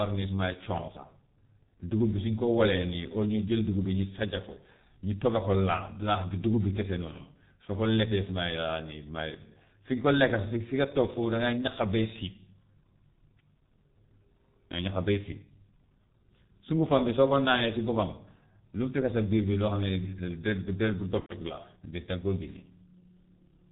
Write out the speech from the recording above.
nii sax dugub bi su ñu ko walee nii or ñu jël dugub bi ñu sajja ko, ñu togga ko laax, laax bi dugub bi kese noonu soo ko lekkee sumay nii sumay fi nga ko lekka fi fi nga toog foofu dangay ñaqa bay siit dangay ñaqa bay siit, sungufam bi soo ko naanee si boppam lu mu fekk sa biir bi loo xam ne de du de du dog-dog la de danga koy génne.